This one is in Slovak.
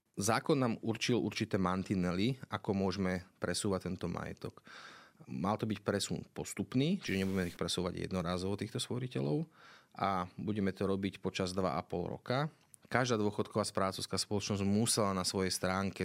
Zákon nám určil určité mantinely, ako môžeme presúvať tento majetok. Mal to byť presun postupný, čiže nebudeme ich presúvať jednorázovo týchto sporiteľov a budeme to robiť počas 2,5 roka. Každá dôchodková správcovská spoločnosť musela na svojej stránke